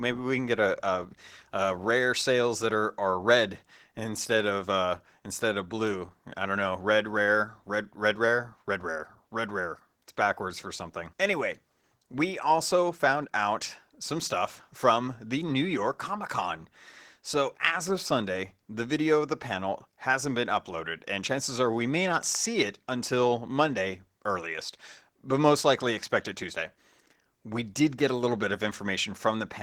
maybe we can get a, a, a rare sails that are, are red instead of uh, instead of blue. I don't know. Red rare, red red rare, red rare, red rare. It's backwards for something. Anyway, we also found out some stuff from the New York Comic Con. So, as of Sunday, the video of the panel hasn't been uploaded, and chances are we may not see it until Monday earliest, but most likely expect it Tuesday. We did get a little bit of information from the